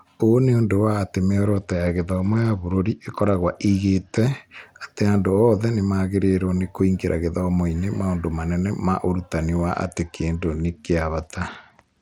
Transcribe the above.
Ũũ nĩ ũndũ wa atĩ mĩoroto ya gĩthomo ya bũrũri ĩkoragwo ĩigĩte atĩ andũ othe nĩ magĩrĩirwo nĩ kũingĩra gĩthomo-inĩ maũndũ manene ma ũrutani wa atĩ kĩndũ nĩ kĩa bata..